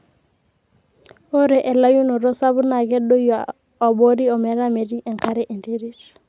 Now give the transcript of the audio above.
ore elauinoto sapuk naa kedoyio abori ,ometaa metii enkare enterit